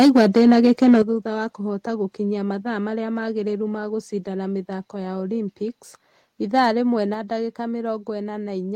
"Ndiraigua ndĩ na gĩkeno thutha wa kũhota gũkinyia mathaa maria magerĩru ma gũshidana mĩthako-ini ya Olympics.( ithaa rĩmwe na dagĩka mĩrongo ĩna na inya